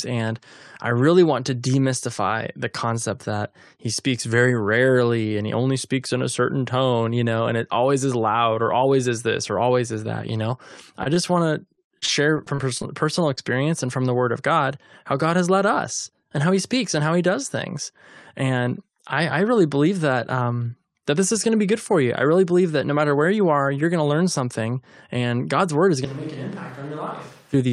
and I really want to demystify the concept that He speaks very rarely and He only speaks in a certain tone, you know, and it always is loud or always is this or always is that, you know. I just want to share from personal, personal experience and from the Word of God how God has led us and how He speaks and how He does things. And I, I really believe that um, that this is going to be good for you. I really believe that no matter where you are, you're going to learn something, and God's word is going to make an impact on your life through